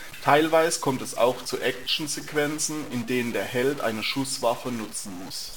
Teilweise kommt es auch zu Actionsequenzen, in denen der Held eine Schusswaffe nutzen muss.